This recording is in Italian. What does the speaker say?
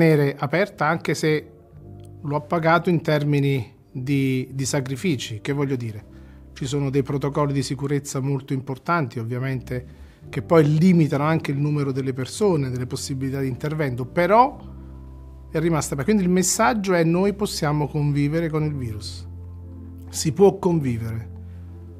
rimanere aperta anche se lo ha pagato in termini di, di sacrifici, che voglio dire. Ci sono dei protocolli di sicurezza molto importanti, ovviamente, che poi limitano anche il numero delle persone, delle possibilità di intervento, però è rimasta per quindi il messaggio è noi possiamo convivere con il virus si può convivere